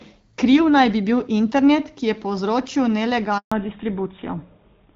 Kriv naj bi bil internet, ki je povzročil nelegalno distribucijo.